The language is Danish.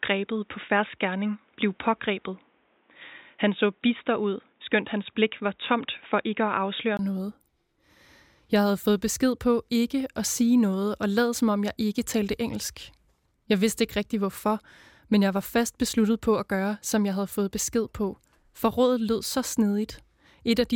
grebet på færre skærning, blive pågrebet. Han så bister ud, skønt hans blik var tomt for ikke at afsløre noget. Jeg havde fået besked på ikke at sige noget og lad som om jeg ikke talte engelsk. Jeg vidste ikke rigtig hvorfor, men jeg var fast besluttet på at gøre, som jeg havde fået besked på. For rådet lød så snedigt. Et af